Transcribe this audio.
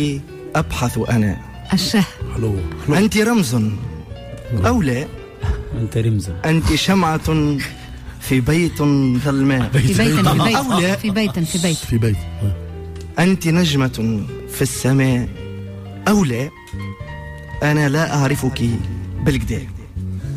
أبحث أنا الشه حلو, حلو. أنت رمز أو لا أنت رمز أنت شمعة في بيت ظلماء في بيت في بيت في بيت في بيت في بيت أنت نجمة في السماء أو لا أنا لا أعرفك بالكدا